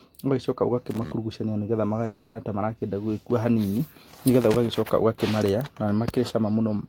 Ũgagĩcoka ũgakĩmakurugucania nĩgetha magakĩhana ta marenda gũkua hanini. Nĩgetha ũgagĩcoka ũkamarĩa, na nĩ makĩrĩ na cama mũno.